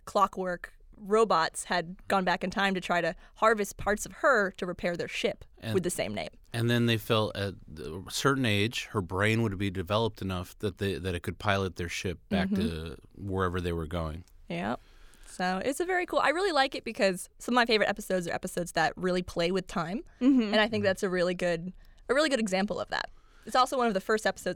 clockwork robots had gone back in time to try to harvest parts of her to repair their ship and, with the same name. And then they felt at a certain age, her brain would be developed enough that they, that it could pilot their ship back mm-hmm. to wherever they were going. Yeah. So it's a very cool. I really like it because some of my favorite episodes are episodes that really play with time, mm-hmm. and I think that's a really good a really good example of that. It's also one of the first episodes